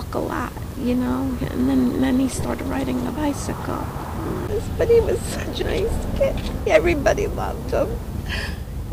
a lot you know and then and then he started riding a bicycle but he was such nice kid. Everybody loved him.